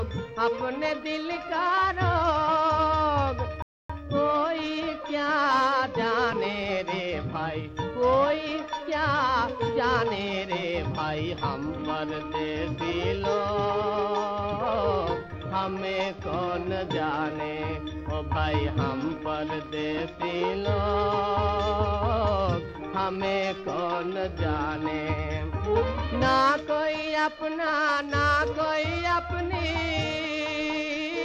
अपने दिल का रोग कोई क्या जाने रे भाई कोई क्या जाने रे भाई हम मरते दिलो हमें कौन जाने ओ भाई हम देती लोग हमें कौन जाने ना कोई अपना ना कोई अपनी